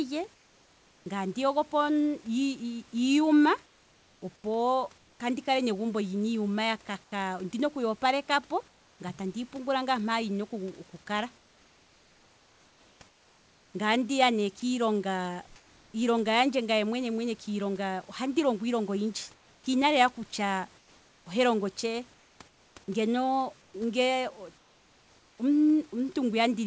yalye, ngaa tandi yogopo iiyuma, opo kandi kale negumbo lyina iiyuma ya kaka ondina okuyi opalekapo ngaye tandi yi pungula ngaa mpa yina oku kala, ngaa ndiya ne kiilonga, ngaye mwene mwene ohandi longo iilonga oyindji, kiina lela kutya ohe longo tshee, ngeno ngee muntu ngwiya ndi